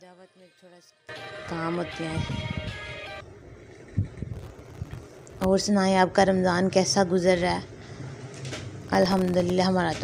दावत में थोड़ा काम होते हैं और सुनाए आपका रमज़ान कैसा गुजर रहा है अल्हम्दुलिल्लाह हमारा तो